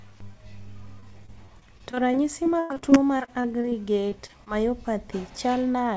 to ranyisi mag tuo mar aggregate myopathy chal nade?